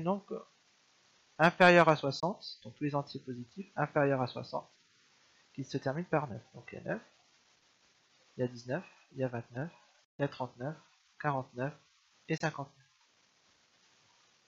nombres inférieurs à 60, donc tous les entiers positifs inférieurs à 60, qui se terminent par 9. Donc il y a 9, il y a 19, il y a 29, il y a 39, 49 et 59.